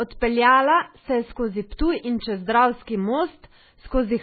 Odpeljala se je skozi Ptuj in čez Dravski most skozi